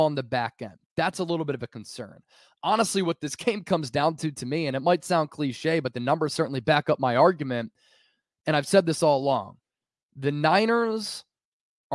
on the back end? That's a little bit of a concern. Honestly, what this game comes down to to me, and it might sound cliche, but the numbers certainly back up my argument. And I've said this all along the Niners